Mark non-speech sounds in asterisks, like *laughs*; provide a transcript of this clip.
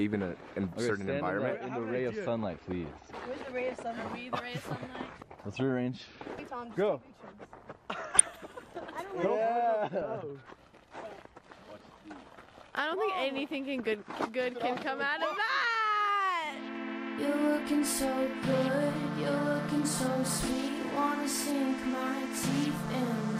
in a in okay, certain environment. In the, ray of sunlight, please. Where's the ray of sunlight? Are we the ray of sunlight? Let's rearrange. Hey, Go. *laughs* Yeah. I don't Whoa. think anything can good good can come out of that. You're looking so good. You're looking so sweet. Wanna sink my